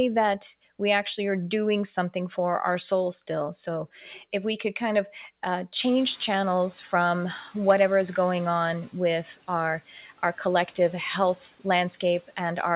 that we actually are doing something for our soul still. So if we could kind of uh, change channels from whatever is going on with our our collective health landscape and our